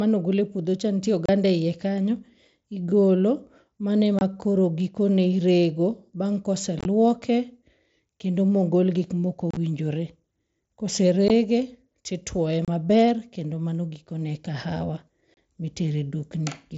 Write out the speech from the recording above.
manogol e puodho cha ntie oganda eiye kanyo igolo, mano ema koro gikone irego. Bang' koseluoko kendo mogol gik mokowinjre. Koserege tituoe maber kendo mano gikone kahawa mitere dukni gi